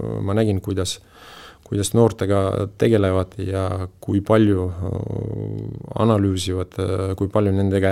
ma nägin, kuidas kuidas noortega tegelevad ja kui palju analüüsivad, kui palju nendega